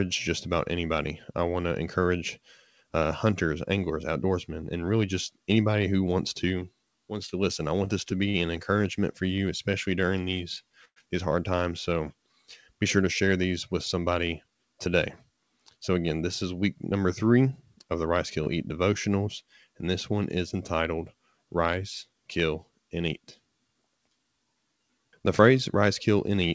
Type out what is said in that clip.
just about anybody. I want to encourage uh, hunters, anglers, outdoorsmen, and really just anybody who wants to wants to listen. I want this to be an encouragement for you, especially during these these hard times. So be sure to share these with somebody today. So again, this is week number three of the Rise Kill Eat devotionals, and this one is entitled Rise Kill and Eat. The phrase rise, kill, and eat